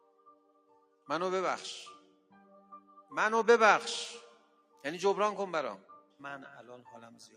منو ببخش منو ببخش یعنی جبران کن برام من الان حالم زیاد